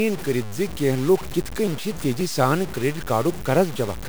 کٔرتھ زِ کینٛہہ لکھ کتھہٕ كٕنۍ چھِ تیزی سان کریڈٹ کارڈک قرض جمع